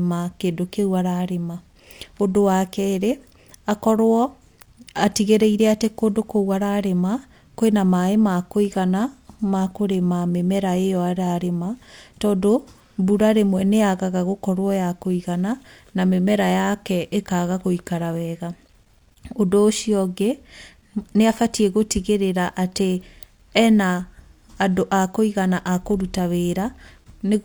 kĩndũ kĩu ararĩma. Ũndũ wa kerĩ akorwo atigĩrĩire atĩ kũndũ kou ararĩma, kwĩna maĩ ma kũigana ma kũrĩma mĩmera ĩyo ararĩma, tondũ mbura rĩmwe nĩ yagaga gũkorwo ya kũigana, na mĩmera yake ĩkaga gũikara wega. Ũndũ ũcio ũngĩ nĩ abatiĩ gũtigĩrĩra atĩ ena andũ a kũigana a kũruta wĩra, nĩguo